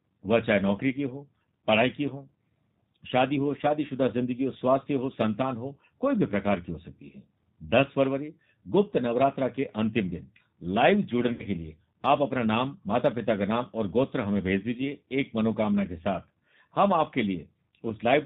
वह चाहे नौकरी की हो पढ़ाई की हो शादी हो शादीशुदा जिंदगी हो स्वास्थ्य हो संतान हो कोई भी प्रकार की हो सकती है दस फरवरी गुप्त नवरात्रा के अंतिम दिन लाइव जुड़ने के लिए आप अपना नाम माता पिता का नाम और गोत्र हमें भेज दीजिए एक मनोकामना के साथ हम आपके लिए उस लाइव